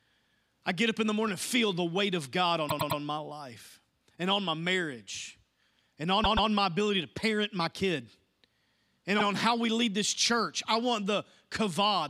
I get up in the morning and feel the weight of God on my life and on my marriage and on my ability to parent my kid and on how we lead this church. I want the kavod,